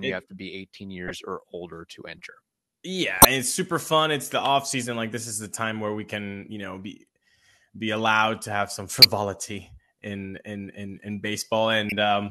it, you have to be 18 years or older to enter. Yeah, it's super fun. It's the off season. Like this is the time where we can, you know, be be allowed to have some frivolity in in in, in baseball. And um,